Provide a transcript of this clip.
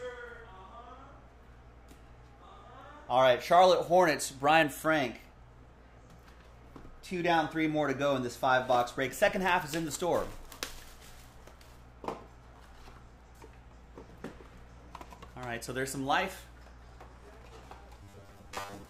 All right, Charlotte Hornets, Brian Frank. Two down, three more to go in this five box break. Second half is in the store. All right, so there's some life